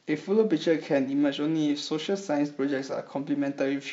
a fuller picture can emerge only if social science projects are complemented with